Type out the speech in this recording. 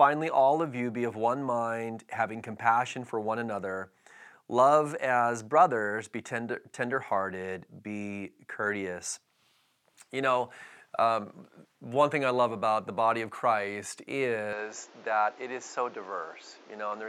finally, all of you be of one mind, having compassion for one another Love as brothers, be tender, tender-hearted, be courteous. You know, um, one thing I love about the body of Christ is that it is so diverse, you know, and there's